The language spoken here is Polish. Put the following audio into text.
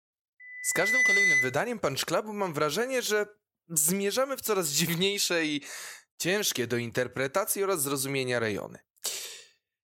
Z każdym kolejnym wydaniem Punch Clubu mam wrażenie, że zmierzamy w coraz dziwniejsze i ciężkie do interpretacji oraz zrozumienia rejony.